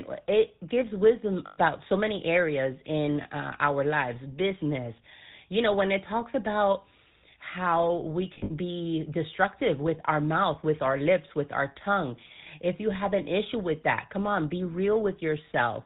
it gives wisdom about so many areas in uh, our lives business you know when it talks about how we can be destructive with our mouth, with our lips, with our tongue. If you have an issue with that, come on, be real with yourself.